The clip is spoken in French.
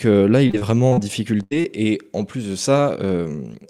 là, il est vraiment en difficulté. Et en plus de ça,